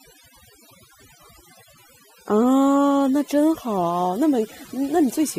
啊，那真好。那么，那你最喜